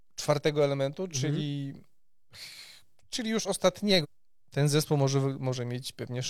czwartego elementu, mhm. czyli, mhm. czyli już ostatniego. ten zespół może, może mieć pewnie